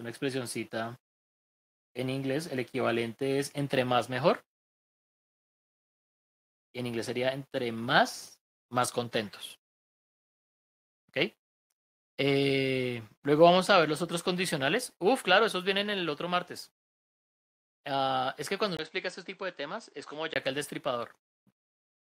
una expresioncita en inglés el equivalente es entre más mejor. Y en inglés sería entre más, más contentos. ¿Ok? Eh, luego vamos a ver los otros condicionales. Uf, claro, esos vienen el otro martes. Ah, es que cuando uno explica este tipo de temas, es como Jack el Destripador.